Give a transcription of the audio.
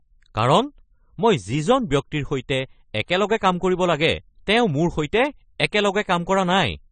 কাৰণ মই যিজন ব্যক্তিৰ সৈতে একেলগে কাম কৰিব লাগে তেওঁ মোৰ সৈতে একেলগে কাম কৰা নাই।